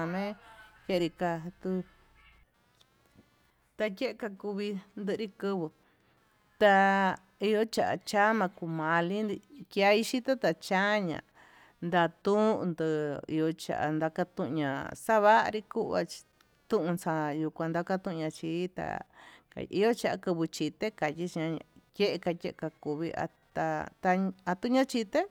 yenri katuu, take kakuvii kuvuu ta ho chachcama kumali kiaxhita tachaña yandón ndo'o cha'a takatuña'a xavanri kunya kunchayi ndakachoña xhitá kayio chá kovo xhitai kain xhián, yeka yeka kuvii ata'a atuña chitá.